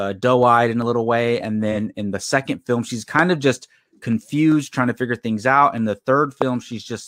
uh, doe-eyed in a little way and then in the second film she's kind of just confused trying to figure things out And the third film she's just